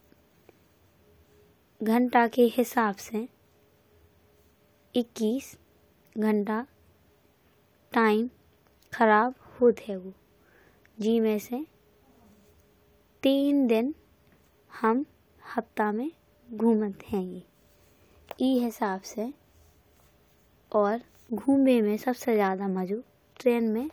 घंटा के हिसाब से एक्कीस घंटा टाइम खराब होत हैंगो। जीमे से तीन दिन हम हफ्ता में घूमत हैंगे। ई हिसाब से और घूमबे में सबसे ज्यादा मजो ट्रेन में